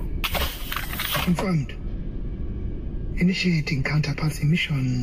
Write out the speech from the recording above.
Confirmed. Initiating counterpulse emission.